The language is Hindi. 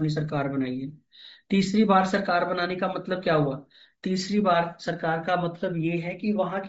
अपनी सरकार बनाई है तीसरी बार सरकार बनाने का मतलब क्या हुआ तीसरी बार सरकार का मतलब ये है कि वहां